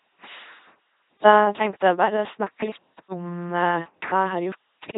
Da tenkte jeg bare snakke litt om hva jeg har gjort